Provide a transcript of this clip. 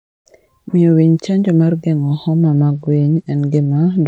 Miyo winy chanjo mar geng'o homa amg winy en gima